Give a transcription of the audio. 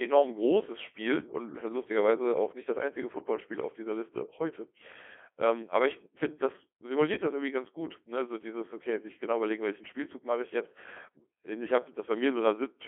enorm großes Spiel und lustigerweise auch nicht das einzige Footballspiel auf dieser Liste heute. Ähm, aber ich finde, das simuliert das irgendwie ganz gut. Ne? So dieses, okay, sich genau überlegen, welchen Spielzug mache ich jetzt. Ich habe das bei mir in so einer ZIP-Tüte